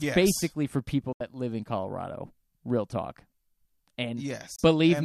yes. basically for people that live in Colorado. Real talk. And yes, believe and